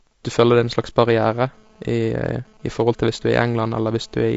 du føler det er en slags barriere i i forhold til hvis du er i England, eller hvis du er i...